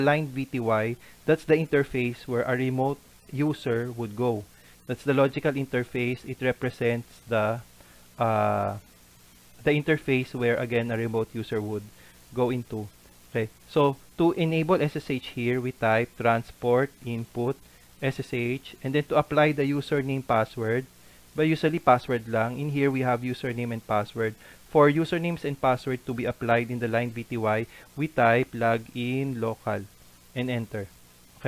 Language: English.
line VTY that's the interface where a remote user would go that's the logical interface it represents the uh, the interface where again a remote user would go into okay so to enable SSH here we type transport input SSH and then to apply the username password but usually password lang in here we have username and password for usernames and password to be applied in the line VTY we type login local and enter